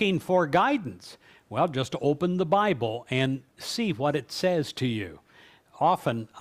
looking for guidance? Well, just open the Bible and see what it says to you. Often